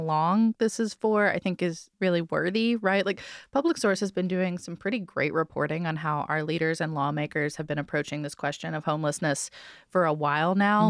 long this is for, I think is really worthy, right? Like Public Source has been doing some pretty great reporting on how our leaders and lawmakers have been approaching this question of homelessness for a while now.